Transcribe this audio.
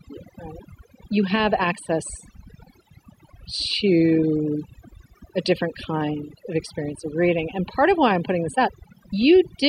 of view, right? You have access to a different kind of experience of reading. And part of why I'm putting this out, you